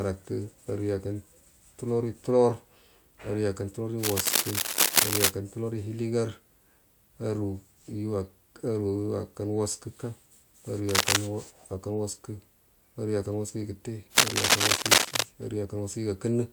harakə aruyu akkan tuloryu tolor aruyu akkan tuloryu waskə aruyu akkan tuloryu hiligar aruyu akkan waskə aruyu akkan waskəyu gətte aruyu akkan waskəyu kir aruyu akkan waskəyu gakəkənnə